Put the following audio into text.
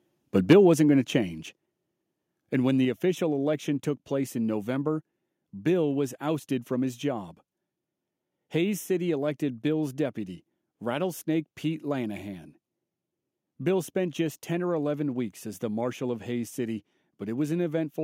but Bill wasn't going to change. And when the official election took place in November, Bill was ousted from his job. Hays City elected Bill's deputy, Rattlesnake Pete Lanahan. Bill spent just 10 or 11 weeks as the Marshal of Hays City, but it was an eventful